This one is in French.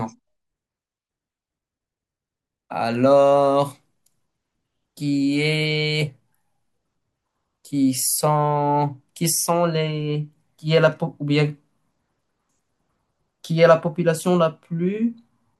Alors, qui est, qui sont, qui sont les, qui est la, po- ou bien, qui est la population la plus,